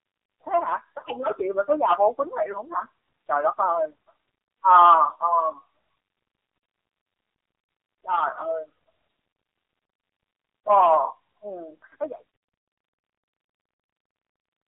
thế hả? Nó không nói chuyện mà cứ nhào vô quýnh vậy luôn hả? Trời đất ơi. Ờ, ờ, trời ơi. Ờ. Ừ, nó dạy khiêu khích đó đúng không? Ừ,